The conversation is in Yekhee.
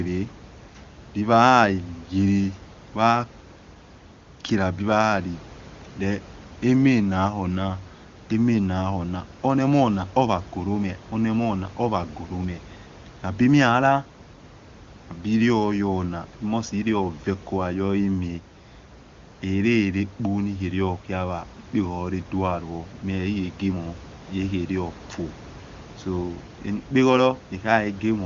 funowaegbereliwalaliyele wei keleabiwalali le emanakhuna emanakhu ma ornemliona orhagolomhe ornamhonaor inagolomhe nabi me eyela abirioyona emosi eriovekwa yoklume ereerebo nikheriokia wa epekholo ledualoho mehohekemho ekheriofo so eni epekholo ekuahekemo